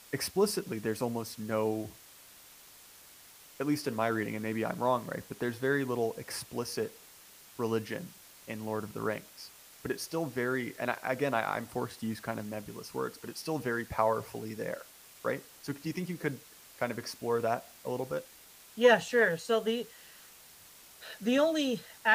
explicitly there's almost no, at least in my reading, and maybe I'm wrong, right? But there's very little explicit religion in Lord of the Rings but it's still very and I, again I, am forced to use kind of nebulous words but it's still very powerfully there right so do you think you could kind of explore that a little bit? Yeah, sure. So the the only